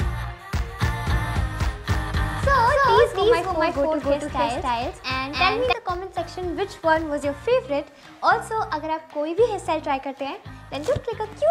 my four go-to hairstyles and tell me in the comment section which one was your favorite. Also, अगर आप कोई भी hairstyle try then do click a cute